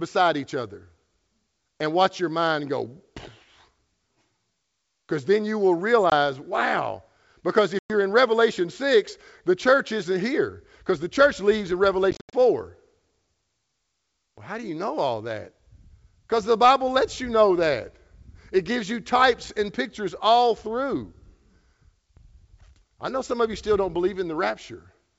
beside each other and watch your mind go. Because then you will realize, wow. Because if you're in Revelation 6, the church isn't here because the church leaves in Revelation 4. Well, how do you know all that? Because the Bible lets you know that. It gives you types and pictures all through. I know some of you still don't believe in the rapture,